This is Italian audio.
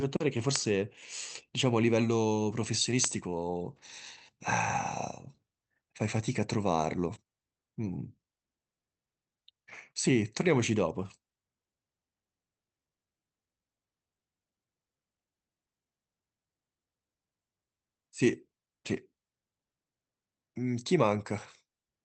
giocatore che forse, diciamo, a livello professionistico, ah, fai fatica a trovarlo. Mm. Sì, torniamoci dopo. Sì, sì. Mm, chi manca?